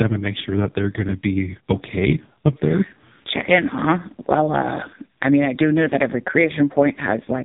them and make sure that they're going to be okay up there? Check in, huh? Well, uh, I mean, I do know that every creation point has like